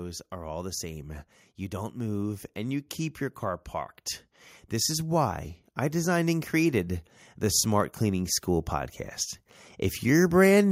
are all the same. You don't move and you keep your car parked. This is why I designed and created the Smart Cleaning School podcast. If you're brand